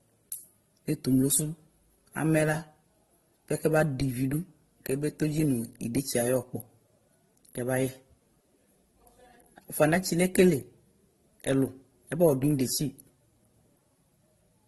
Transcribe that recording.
mɛ etumlosi amɛla mɛkɛba dɛ ividi kebetodzi nʋ idetsi ayɔkpɔ kɛbayɛ. ɛfʋaniɛ atsi nekele ɛlʋ ɛʋɔkpɔdʋ nidetsi